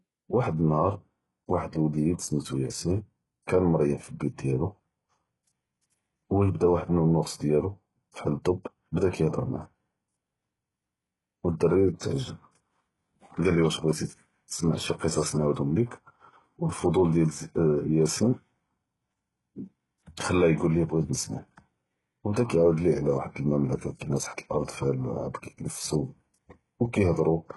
וחד אלנהאר، וחד אלוליד סמיתו יאסין، כאן מريح פי אלבית דיאלו، ו הוא יבדא וחד נונורס דיאלו פחאל אלדב, בדא כיהדר מעאה, ו דרא תעג’ב, קאל ליה ואש בגיתי תסמע שי קצץ ננעאודהום ליק, ו אלفضול דיאל איי, דיאל יאסין ח’לאה יקול ליה בגית נסמע, ו בדא כיעאוד ליה עלא וחד אלממלכה כאינא תחת אלארצ’ פי כיתנפסו, ו כיהדרו,